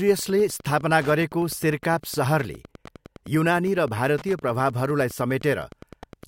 देमेत्रियसले स्थापना गरेको सिर्काप सहरले युनानी र भारतीय प्रभावहरूलाई समेटेर